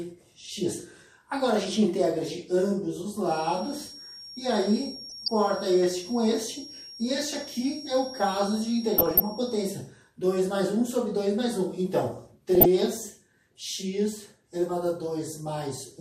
dx. Agora a gente integra de ambos os lados, e aí corta este com este, e este aqui é o caso de integral de uma potência. 2 mais 1 sobre 2 mais 1. Então, 3x elevado a 2 mais